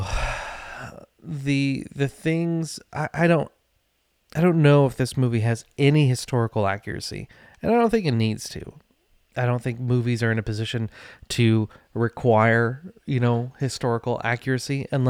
the the things I, I don't I don't know if this movie has any historical accuracy, and I don't think it needs to. I don't think movies are in a position to require, you know, historical accuracy unless